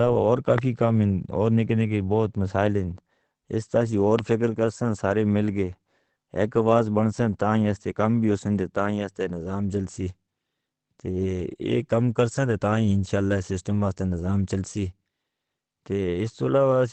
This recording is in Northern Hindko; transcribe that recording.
علاوہ اور کافی کام ہیں، اور نکلنے کے بہت مسائل ہیں، اس تاں سے اور فکر کرسن سارے مل کے، ایک آواز بنسن تاں سے کام بھی ہو سن دے، تاں سے نظام چلسی، یہ کام کرسن تاں انشاءاللہ سسٹم تاں سے نظام چلسی۔ اس توں علاوہ